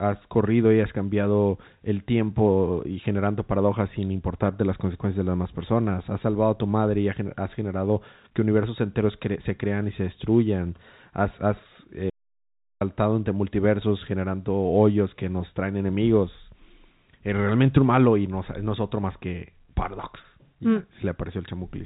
corrido y has cambiado el tiempo y generando paradojas sin importarte las consecuencias de las demás personas. Has salvado a tu madre y has generado que universos enteros se crean y se destruyan. Has, eh, saltado entre multiversos generando hoyos que nos traen enemigos. Es realmente un malo y no, es otro más que Paradox. Mm. Si le apareció el chamuco y